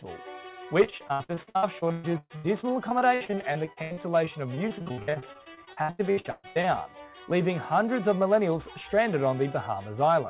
which, after staff shortages, dismal accommodation, and the cancellation of musical guests, had to be shut down, leaving hundreds of millennials stranded on the Bahamas island.